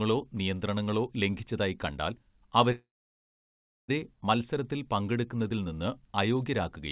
നിയന്ത്രണങ്ങളോ ലംഘിച്ചതായി കണ്ടാൽ, അവരെ മത്സരത്തിൽ പങ്കെടുക്കുന്നതിൽ നിന്ന് അയോഗ്യരാക്കുകയും